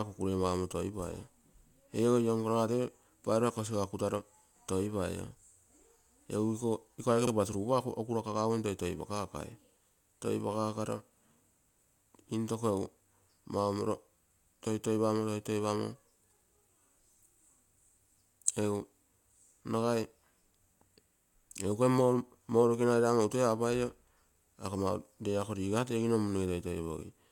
kukure maumonto toipai, ego ion nko nagai iopa toi paigorogo kosiga. Okutaro maunomoto toipaio, egu iko aikeiopa turugupa okurakakaguine toi toipai. Toitoipamo egu nagai, egu ikoi mourekene airangu, egu toi apaio, ako mau, ree ako riga tegino munno toitoipogi.